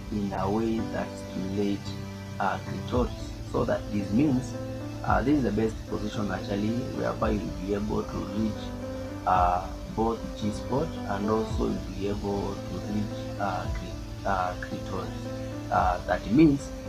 in a way that stimulates uh, clitoris. So that this means uh, this is the best position actually whereby you'll be able to reach uh, both G-spot and also you'll be able to reach uh, uh, clitoris. Uh, that means